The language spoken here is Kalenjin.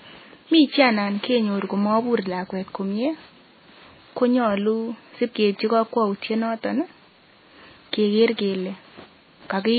Mi che alan kenyor komabur lakwet komyee konyolu sibkeibchi kokwoutiet noton keger kele